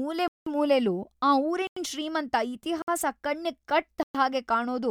ಮೂಲೆಮೂಲೆಲೂ ಆ ಊರಿನ್‌ ಶ್ರೀಮಂತ ಇತಿಹಾಸ ಕಣ್ಣಿಗ್‌ ಕಟ್ದ್‌ ಹಾಗ್‌ ಕಾಣೋದು